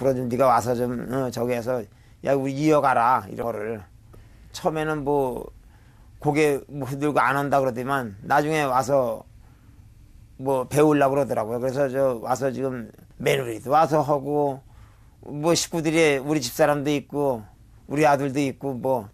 좀 네가 와서 좀 어, 저기 해서 야 우리 이어가라 이런 거를 처음에는 뭐 고개 뭐 흔들고 안 한다 그러더만 나중에 와서 뭐 배우려고 그러더라고요. 그래서 저 와서 지금 매너리도 와서 하고 뭐 식구들이 우리 집사람도 있고 우리 아들도 있고 뭐